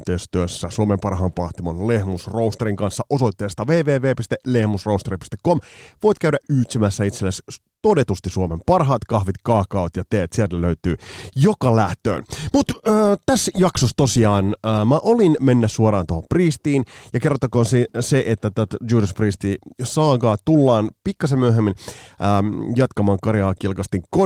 yhteistyössä Suomen parhaan pahtimon Lehmus Roasterin kanssa osoitteesta www.lehmusroasteri.com. Voit käydä yytsimässä itsellesi todetusti Suomen parhaat kahvit, kaakaot ja teet. Sieltä löytyy joka lähtöön. Mutta äh, tässä jaksossa tosiaan äh, mä olin mennä suoraan tuohon Priestiin ja kerrottakoon se, se että tätä Judas Priesti saagaa tullaan pikkasen myöhemmin äh, jatkamaan Karjaa Kilkastin